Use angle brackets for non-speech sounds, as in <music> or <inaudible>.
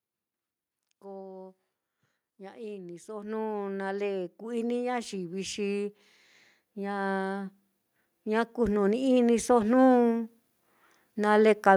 ko ña iniso jnu nale ku-ini ñayivi, xi ña <hesitation> ña kujnuni-iniso jnu nale